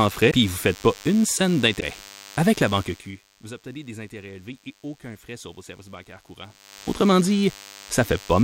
en frais, puis vous ne faites pas une scène d'intérêt. Avec la banque Q, vous obtenez des intérêts élevés et aucun frais sur vos services bancaires courants. Autrement dit, ça fait pas